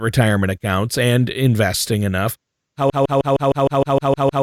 retirement accounts and investing enough.